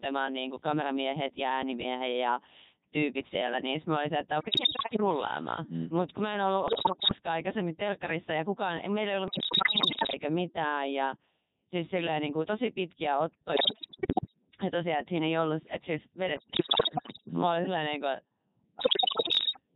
tuntemaan niin kuin kameramiehet ja äänimiehen ja tyypit siellä, niin mä olin se, että okei, sitten se lähti rullaamaan. Mm. Mutta kun mä en ollut ollut koskaan aikaisemmin telkkarissa ja kukaan, meillä ei ollut mitään laineja eikä mitään ja siis silleen niin kuin tosi pitkiä ottoja. Ja tosiaan, että siinä ei ollut, että siis vedettiin vaan. Mm. Mä olin silleen niin kuin, all right.